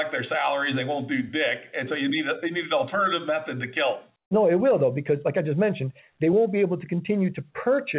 their salaries. They won't do dick, and so you need a, you need an alternative method to kill. No, it will though, because like I just mentioned, they won't be able to continue to purchase